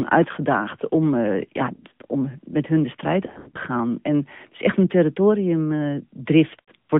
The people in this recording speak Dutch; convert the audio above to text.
dan uitgedaagd om, eh, ja, om met hun de strijd aan te gaan. En het is echt een territoriumdrift. Eh, uh, wordt